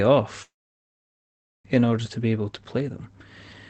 off in order to be able to play them